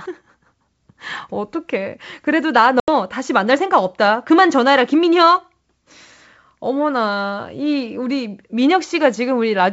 어떡해. 그래도 나 너 다시 만날 생각 없다. 그만 전화해라 김민혁. 어머나, 이, 우리, 민혁 씨가 지금 우리 라디오